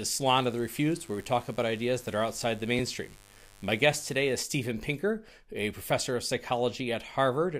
is Salon of the Refused, where we talk about ideas that are outside the mainstream. My guest today is Steven Pinker, a professor of psychology at Harvard